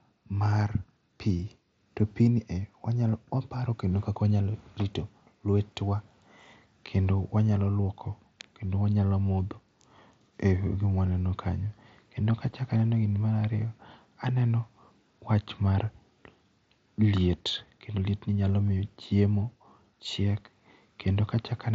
mar pi. To pi nie wanyalo, waparo kendo kaka wanyalo rito lwetwa kendo wanyalo luoko, kendo wanyalo modho. E gima waneno kanyo. Kendo kachak aneno gini mar ariyo, aneno wach mar liet, kendo liet ni nyalo miyo chiemo chiek. Kendo kachak